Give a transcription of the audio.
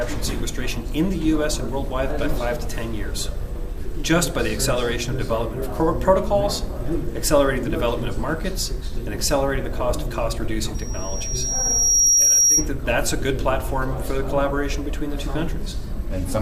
capture and sequestration in the U.S. and worldwide by five to ten years just by the acceleration of development of protocols, accelerating the development of markets, and accelerating the cost of cost reducing technologies. And I think that that's a good platform for the collaboration between the two countries. And some